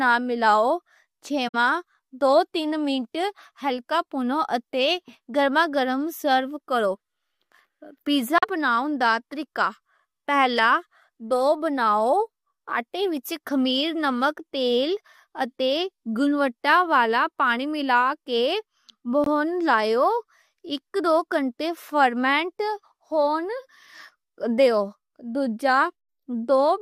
نال ملاؤ۔ چھےواں، دو تین منٹ ہلکا پکاؤ اتے گرم گرم سرو کرو۔ پیزا مناؤنا طریقہ پہلا، ڈو آٹے وچ خمیر، نمک، تیل اتے گُنگونا پانی ملا کے گوندھ لاؤ، اک دو کنٹے فرمینٹ ہون دیو۔ دوجا، ڈو